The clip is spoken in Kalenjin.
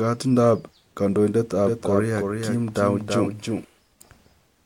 taagatindo ap kandoindet ap Korea Kim Dae-jung